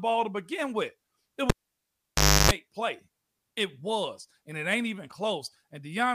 ball to begin with. It was teammate play. It was, and it ain't even close. And